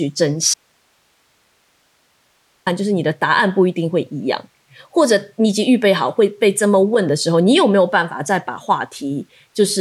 珍惜看，就是你的答案不一定会一样，或者你已经预备好会被这么问的时候，你有没有办法再把话题就